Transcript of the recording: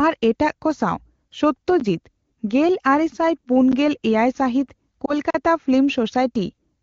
ᱟᱨ ᱮᱴᱟᱜᱠᱚ ᱥᱟᱣ ᱥᱚᱛᱚᱡᱤᱛ ᱜᱮᱞᱟᱨᱮᱥᱟᱭ ᱯᱩᱱᱜᱮᱞ ᱮᱭᱟᱭ ᱥᱟᱦᱤᱫ ᱠᱚᱞᱠᱟᱛᱟ ᱯᱷᱤᱞᱢᱚ ᱥᱳᱥᱟᱭᱴᱤ